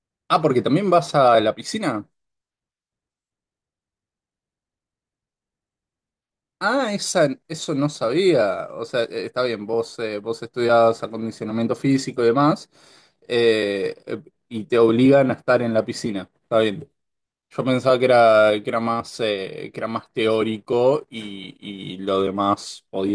Ah, porque también vas a la piscina. Ah, esa, eso no sabía. O sea, eh, está bien, vos, eh, vos estudiás acondicionamiento físico y demás, eh, eh, y te obligan a estar en la piscina. Está bien. Yo pensaba que era, que era más, eh, que era más teórico y, y lo demás